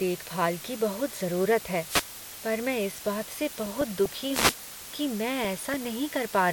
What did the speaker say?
देखभाल की बहुत जरूरत है पर मैं इस बात से बहुत दुखी हूँ कि मैं ऐसा नहीं कर पा